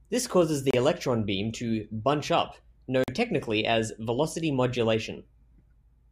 This causes the electron beam to "bunch up", known technically as "velocity modulation".